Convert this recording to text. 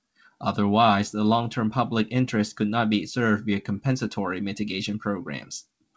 Otherwise, the long-term public interest could not be served via compensatory mitigation programs.